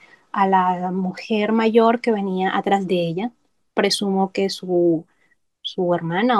a la mujer mayor que venía atrás de ella. Presumo que su, su hermana